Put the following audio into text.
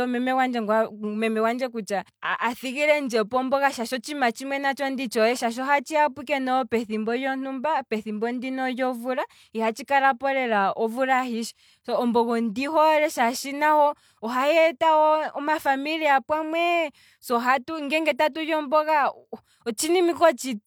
meme gwandje kutya, a thigilendje po omboga, shaashi otshiima tshimwe ndi tshoole, ohatshi yapo ike noho pethimbo lyontumba, pethimbo ndino lyomvula, iha tshi kalapo lela omvula ahishe, omboga ondi hoole shaashi oha hi eta omafamilia pamwe, se ohatu ngeenge tatu li omboga, otshinima ike otshi